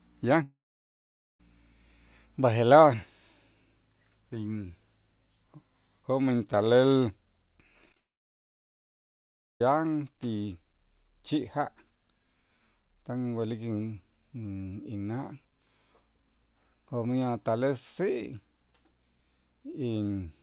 ya b'aje'laj tin jo'mij intalel yan ti chi' ja' tan inwa'lik in- in- inna' jo'mij a' tales si' in